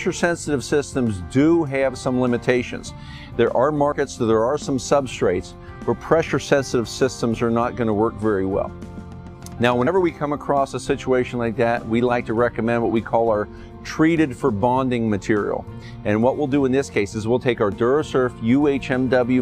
sensitive systems do have some limitations. There are markets, there are some substrates where pressure sensitive systems are not going to work very well. Now, whenever we come across a situation like that, we like to recommend what we call our treated for bonding material. And what we'll do in this case is we'll take our DuraSurf UHMW